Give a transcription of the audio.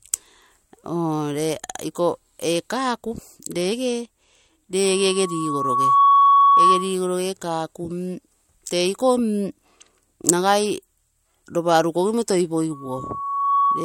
Oo ee kaakuu reegee, reege egee rigoroge, ege rigoroge, ee kaaku teiko nagai ropa arukogimo toipogi guo,